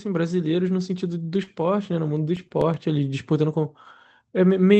assim, brasileiros no sentido do esporte, né? No mundo do esporte, ele disputando com. É me- meio